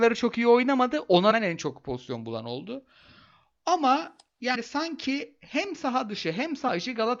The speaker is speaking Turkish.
çok iyi oynamadı. Ona rağmen en çok pozisyon bulan oldu. Ama yani sanki hem saha dışı hem saha içi